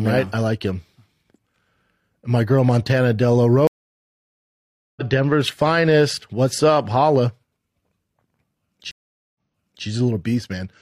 yeah. right? I like him. My girl Montana De La Denver's finest. What's up? Holla she's a little beast, man.